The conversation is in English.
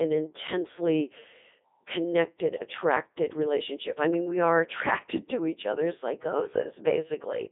an intensely connected, attracted relationship. I mean, we are attracted to each other's psychosis, basically